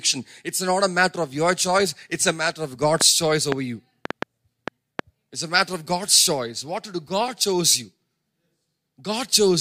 It's not a matter of your choice, it's a matter of God's choice over you. It's a matter of God's choice. What to do? God chose you. God chose